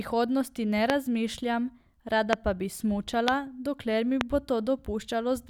prihodnosti ne razmišljam, rada pa bi smučala, dokler mi bo to dopuščalo